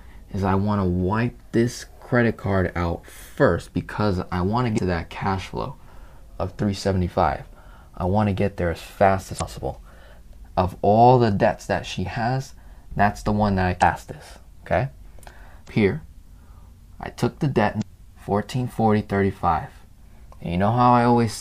is I want to wipe this credit card out first because I want to to that cash flow of 375. I want to get there as fast as possible. Of all the debts that she has, that's the one that I fastest. Okay? here. I took the debt 144035. And you know how I always